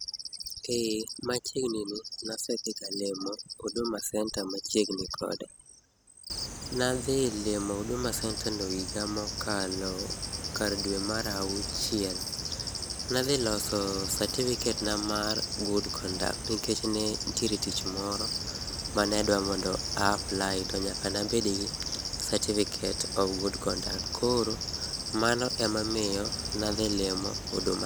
Ee, machiegni nasedhigalimo huduma center machiegni koda. Nadhilimo huduma center no higa mokalo kar dwe mar auchiel. Nadhiloso satifiket na mar good conduct nikech ne ntiere tich moro, ma ne adwa mondo a apply, to nyaka nabed gi certificate of good conduct. Koro, mano emomiyo nadhilimo huduma